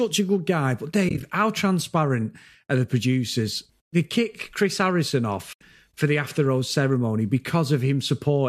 such a good guy. But Dave, how transparent are the producers? They kick Chris Harrison off for the after rose ceremony because of him supporting